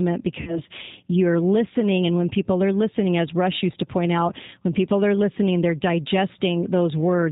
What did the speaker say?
element because you're listening. And when people are listening, as Rush used to point out, when people are listening, they're digesting those words